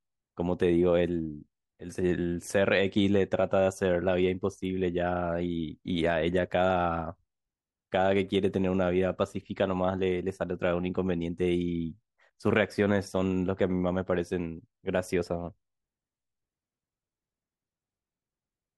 como te digo, el, el, el ser X le trata de hacer la vida imposible ya y, y a ella cada, cada que quiere tener una vida pacífica nomás le, le sale otra vez un inconveniente y sus reacciones son los que a mí más me parecen graciosas. ¿no?